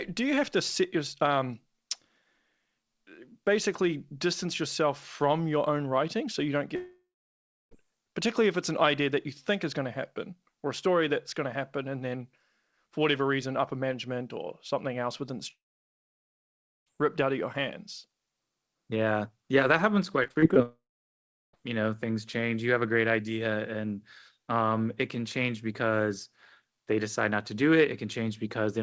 do you have to sit your, um, basically distance yourself from your own writing so you don't get particularly if it's an idea that you think is going to happen? or a story that's going to happen and then for whatever reason upper management or something else within the ripped out of your hands yeah yeah that happens quite frequently you know things change you have a great idea and um, it can change because they decide not to do it it can change because they